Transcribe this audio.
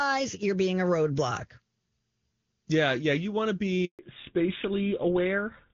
you're being a roadblock. Yeah, yeah. You want to be spatially aware